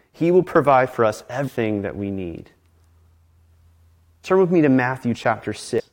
He will provide for us everything that we need. Turn with me to Matthew chapter 6.